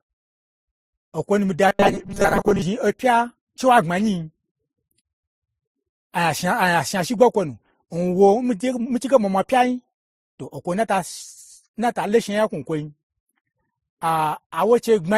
okwo nu mii da pya zara o kwonu zhni opya ngnwu chiwa gbmanyi yi, ai a shnaai a shna shigbe n kwonu, n won mii chin mii chige mwamwa pyan to okwo nu n nata n nata lo shna nya knwu n kwoin a, awo chei